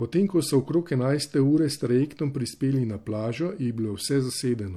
Potem ko so okrog enajste ure s trajektom prispeli na plažo, je bilo vse zasedeno.